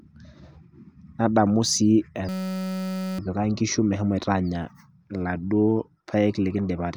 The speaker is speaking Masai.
nadamu sii nikitipika inkishu meshomo aanya iladuo paek likindipa